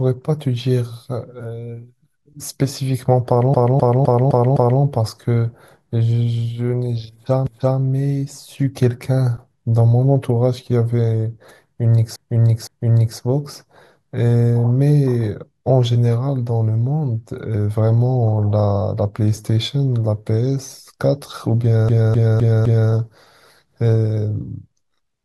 pas te dire euh, spécifiquement parlant parce que je, je n'ai jamais su quelqu'un dans mon entourage qui avait une Xbox. Et- mais en général, dans le monde, euh, vraiment, la, la PlayStation, la ps quatre ou bien euh,